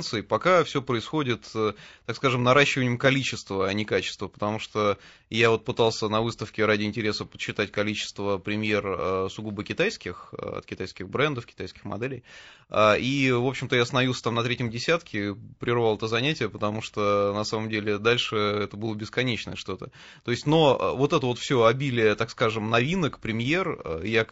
пока все происходит, э, так скажем, наращиванием количества, а не качества, потому что я вот пытался на выставке ради интереса подсчитать количество премьер э, сугубо китайских, э, от китайских брендов, китайских моделей, а, и, в общем-то, я остановился там на третьем десятке, прервал это занятие, потому что, на самом деле, дальше это было бесконечное что-то. То есть, но вот это вот все обилие, так скажем, новинок, премьер, якобы,